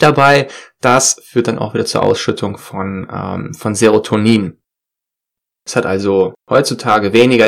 dabei. Das führt dann auch wieder zur Ausschüttung von, ähm, von Serotonin. Es hat also heutzutage weniger